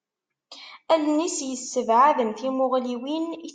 Allen-is yessebɛaden timuɣliwin,